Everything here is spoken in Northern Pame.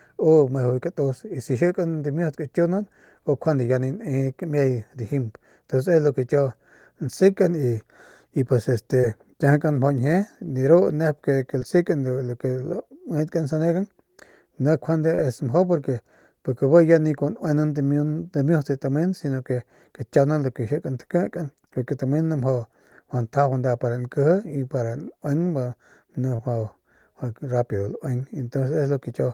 u meju biu katus purke si jikan dimiut kakiunan u njuande ya ni ne kamiay dijimp pues es lo que kiau lasekan y pues este gakiajakant mjau ñjie de ru ke lasekan de ru ke lauedkan sanegan ni njuande es mjau porque bi ya ni nuenan dimiut biu tamen si no ke kakiaunan lu ke jikan takikan porque biu tamen ni mjau tjajau para que nda nkiji y para nueng bi ni mjau rapido laueng y entonces es lo que kiau.